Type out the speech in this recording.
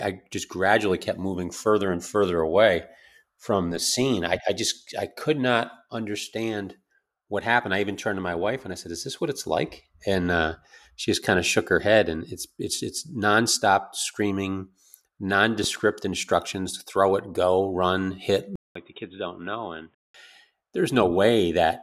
I, just gradually kept moving further and further away from the scene. I, I just, I could not understand what happened. I even turned to my wife and I said, "Is this what it's like?" And uh, she just kind of shook her head. And it's it's it's nonstop screaming, nondescript instructions throw it, go, run, hit, you know, like the kids don't know. And there's no way that,